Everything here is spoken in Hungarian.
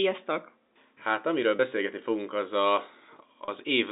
Sziasztok! Hát amiről beszélgetni fogunk, az a, az év